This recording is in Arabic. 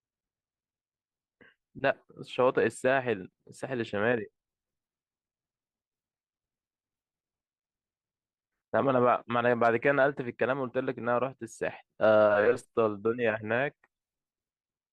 لا شواطئ الساحل الساحل الشمالي لا ما انا بقى... ما انا بعد كده نقلت في الكلام وقلت لك ان انا رحت الساحل آه يا اسطى الدنيا هناك